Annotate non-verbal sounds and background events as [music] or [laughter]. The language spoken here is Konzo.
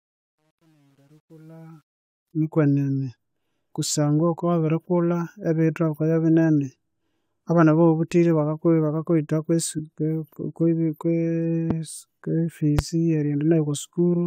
bukakalha, yukanayongera erikulha, nikwenene, kusangwa wukabya wabirikulha ebiyithawa bikabyabinene abana abawabuthire baka kwiyithagha [hesitation] kwe fees eyeriyendanayo okosukuru,